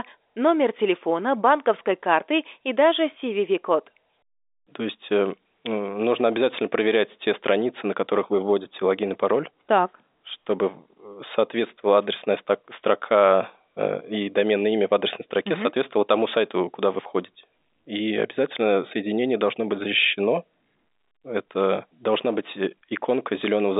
номер телефона, банковской карты и даже CVV-код. То есть э, нужно обязательно проверять те страницы, на которых вы вводите логин и пароль. Так. Чтобы соответствовала адресная строка э, и доменное имя в адресной строке угу. соответствовало тому сайту, куда вы входите. И обязательно соединение должно быть защищено. Это должна быть иконка зеленого